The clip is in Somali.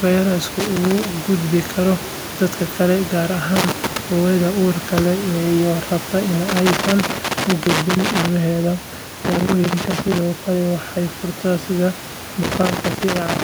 fayrasku ugu gudbi karo dadka kale gaar ahaan hooyada uurka leh ee rabta in aysan u gudbin ilmaheeda. Daawooyinkani sidoo kale waxay fursad siiyaan bukaanka in ay